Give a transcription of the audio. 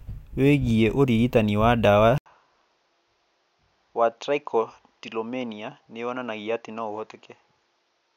wĩgiĩ ũrigitani wa ndawa wa trichotillomania nĩ wonanagia atĩ no ũhoteke.